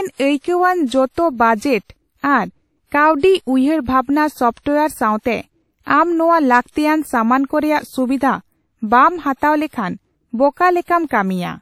ᱟᱹᱭᱠᱟᱹᱣᱟᱱ ᱡᱚᱛᱚ ᱵᱟᱡᱮᱴ ᱟᱨ ᱠᱟᱹᱣᱰᱤ ᱩᱭᱦᱟᱹᱨ ᱵᱷᱟᱵᱽᱱᱟ ᱥᱚᱯᱷᱴᱳᱭᱟᱨ ᱥᱟᱣᱛᱮ, ᱟᱢ ᱱᱚᱣᱟ ᱞᱟᱹᱠᱛᱤᱭᱟᱱ ᱥᱟᱢᱟᱱ ᱠᱚ ᱨᱮᱭᱟᱜ ᱥᱩᱵᱤᱫᱷᱟ ᱵᱟᱢ ᱦᱟᱛᱟᱣ ᱞᱮᱠᱷᱟᱱ ᱵᱚᱠᱟ ᱞᱮᱠᱟᱢ ᱠᱟᱹᱢᱤᱭᱟ ᱾